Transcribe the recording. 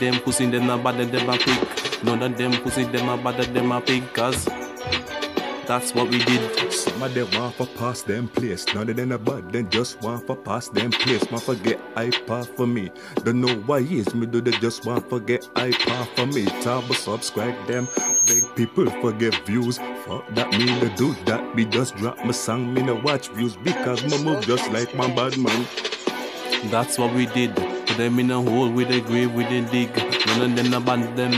them pussy them a bad. them a pig. None of them pussy them a bad. them a pig. Cause that's what we did. Some of them want for pass them place. None of them are bad, then just want for pass them place. Man forget I pass for me. Don't know why is me do they just want forget I pass for me. Tab subscribe them. Beg people forget views. Fuck that me the do that me just drop my song me no watch views because my move just like my bad man. That's what we did. Put them in a hole with a grave with a dig. None of them a bad them,